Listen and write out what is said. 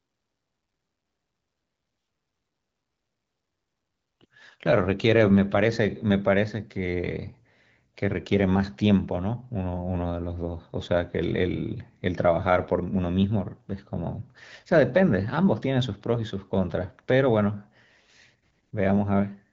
claro, requiere, me parece, me parece que, que requiere más tiempo, ¿no? Uno, uno de los dos. O sea, que el, el, el trabajar por uno mismo es como... O sea, depende, ambos tienen sus pros y sus contras, pero bueno, veamos a ver.